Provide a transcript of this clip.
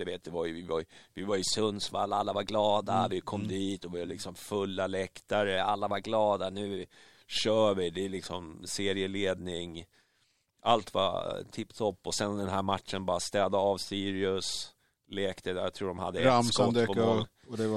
det vet, det var ju, vi, var, vi var i Sundsvall, alla var glada, mm. vi kom mm. dit och vi var liksom fulla läktare, alla var glada, nu kör vi, det är liksom serieledning, allt var tipptopp och sen den här matchen bara städa av Sirius, lekte där, jag tror de hade Ramsen ett skott på mål. och det